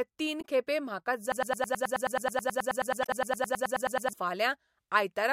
तीन खेपे म्हाका जाय फाल्यां आयताराक